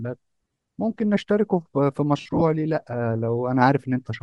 ممكن نشتركه في في مشروع ليه لا آه، لو انا عارف ان انت